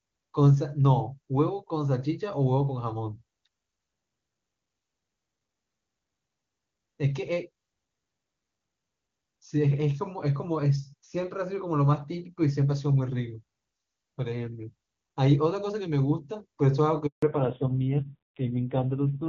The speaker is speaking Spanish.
con, sa- no, huevo con salchicha o huevo con jamón. Es que eh, sí, es, es como, es como, es, siempre ha sido como lo más típico y siempre ha sido muy rico. por ejemplo. Hay otra cosa que me gusta, pero esto es algo que preparación mía, que me encanta. ¿Tú, tú